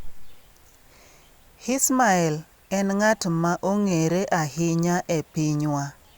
Hismael en ng'at ma ong'ere ahinya e pinywa.